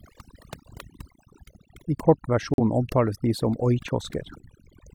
I kort versjon omtales de som oi-kiosker.